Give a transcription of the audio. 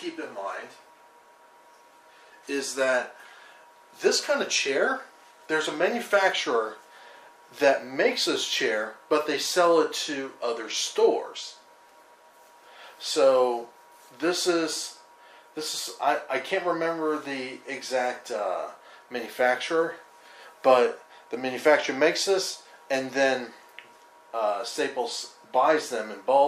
keep in mind is that this kind of chair, there's a manufacturer that makes this chair, but they sell it to other stores. So this is this is I, I can't remember the exact uh, manufacturer, but the manufacturer makes this, and then uh, Staples buys them in bulk,